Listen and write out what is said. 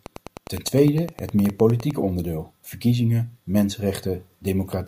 Ten tweede, het meer politieke onderdeel: verkiezingen, mensenrechten, democratisering.